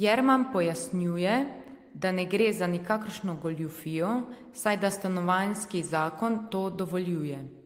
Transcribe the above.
Jerman pojasnjuje, da ne gre za nikakršno goljufijo, saj da stanovanjski zakon to dovoljuje.